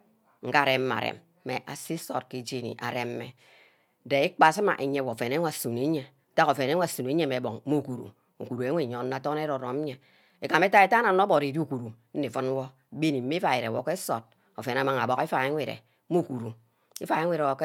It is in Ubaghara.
nga aremeh areme asisod ke jemi aremeh de-ikpasima iyewor ouen wor asun or iyeh ntack ouen wor asunor iyeah meh bunk, meh uguru, uguru enwr iye-wor adorn ero-rome nye, igam eda-dan. onor ebori uguru nni uun wor gbeni me iuai ire wor gee nsort ouen wor apmang abuck iuai ere mey uguru, iusi wor ire wor ge